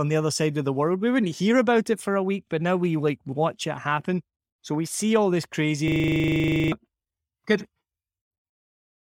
on the other side of the world, we wouldn't hear about it for a week, but now we like watch it happen. So we see all this craziness. could,